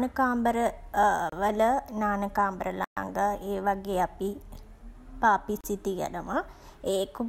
කාමරවල නාන කාමර ළඟ ඒ වගේ අපි පාපිසි තියනවා. ඒක